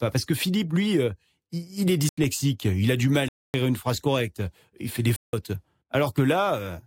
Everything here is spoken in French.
pas. Parce que Philippe, lui, euh, il est dyslexique, il a du mal écrire une phrase correcte, il fait des fautes. Alors que là, euh,